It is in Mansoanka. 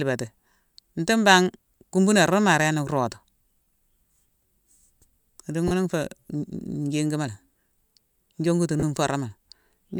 jilbati. Nti bangh kumbunar rune ma léin ni rootu. Idi ghune nfé n- n-jigimalé, njongutunune nforamalé?